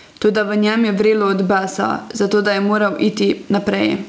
Toda v njem je vrelo od besa, zato da je moral iti naprej.